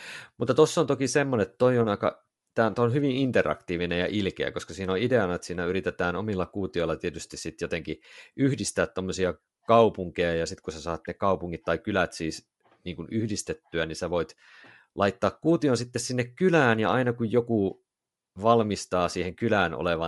Mutta tuossa on toki semmoinen, että toi on aika tämä on hyvin interaktiivinen ja ilkeä, koska siinä on ideana, että siinä yritetään omilla kuutioilla tietysti sitten jotenkin yhdistää tuommoisia kaupunkeja, ja sitten kun sä saat ne kaupungit tai kylät siis niin kuin yhdistettyä, niin sä voit laittaa kuution sitten sinne kylään, ja aina kun joku valmistaa siihen kylään olevan